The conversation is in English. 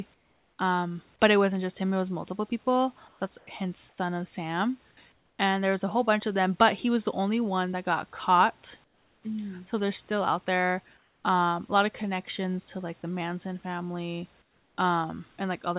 um, but it wasn't just him; it was multiple people. So that's hence Son of Sam, and there was a whole bunch of them. But he was the only one that got caught. mm So they're still out there. Um, a lot of connections to like the Manson family, um, and like other